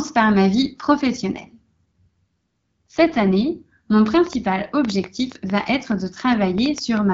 par ma vie professionnelle. Cette année, mon principal objectif va être de travailler sur ma